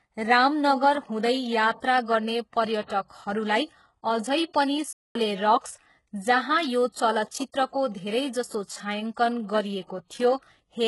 रामनगर हुँदै यात्रा गर्ने पर्यटकहरूलाई अझै पनि सोले रक्स, जहाँ यो चलचित्रको धेरैजसो छायाङ्कन गरिएको थियो,